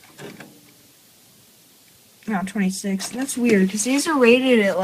Now 26. That's weird, because these are rated at